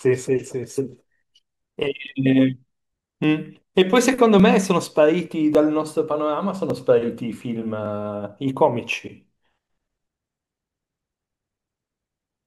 sì, sì, sì, sì. E, eh, mm. E poi secondo me sono spariti dal nostro panorama, sono spariti i film, eh, i comici.